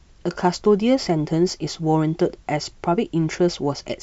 a custodial sentence is warranted as public interest was at